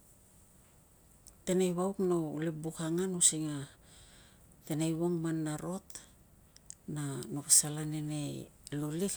Teneivauk no uli buk angan using a tenei vong man na rot na no pasal ane nei lu lik